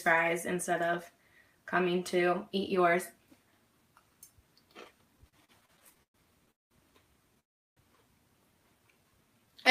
fries instead of coming to eat yours.